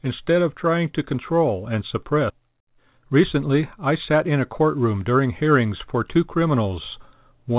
instead of trying to control and suppress Recently, I sat in a courtroom during hearings for two criminals, one